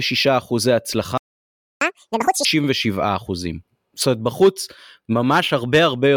אחוזי הצלחה, ובחוץ 67 אחוזים. זאת אומרת, בחוץ ממש הרבה הרבה